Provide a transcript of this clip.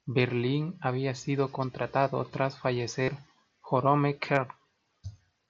Berlin había sido contratado tras fallecer Jerome Kern.